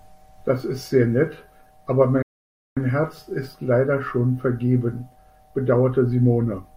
"Das ist sehr nett, aber mein Herz ist leider schon vergeben", bedauerte Simone.